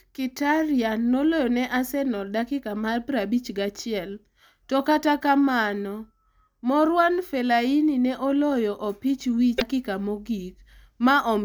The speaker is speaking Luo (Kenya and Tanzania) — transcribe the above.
Mkhitaryan noloyone Arsenal dakika mar 51 to kata kamano Marouane Fellaini ne oloyo opich wich dakika mogik ma